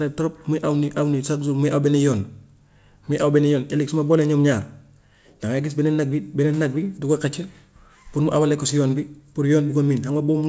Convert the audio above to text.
sareet trop muy aw nii aw nii chaque jour muy aw benn yoon muy aw benn yoon te léegi su ma boolee ñoom ñaar dangay gis benn nag bi beneen nag bi di ko xëcc pour mu awale ko si yoon bi pour yoon bi ko miin xam nga boobu mi